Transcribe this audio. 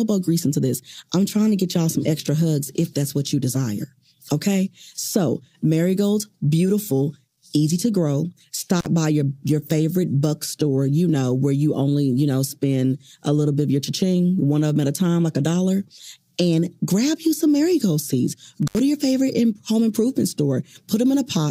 elbow grease into this. I'm trying to get y'all some extra hugs if that's what you desire. Okay, so marigolds, beautiful, easy to grow. Stop by your your favorite buck store, you know, where you only you know spend a little bit of your cha-ching, one of them at a time, like a dollar, and grab you some marigold seeds. to your favorite home improvement store, put them in a pot.